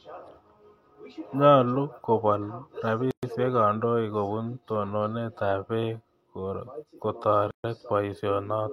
Nyalu kopol ropisyek kandoik kopun tononet ap peek kotoret poisyonotok.